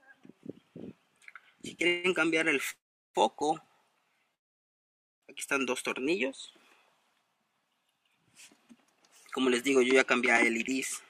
Si quieren cambiar el foco, Aquí están dos tornillos. Como les digo, yo ya cambié a LEDs.